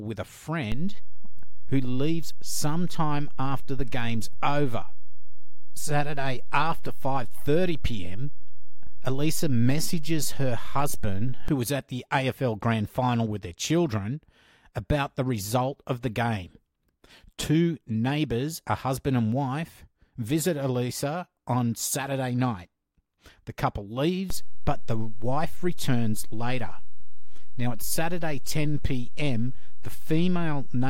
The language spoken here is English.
with a friend who leaves sometime after the game's over. Saturday after 5:30 p.m., Elisa messages her husband, who was at the AFL Grand Final with their children, about the result of the game. Two neighbors, a husband and wife, visit Elisa on Saturday night. The couple leaves, but the wife returns later. Now, it's Saturday, 10 p.m. The female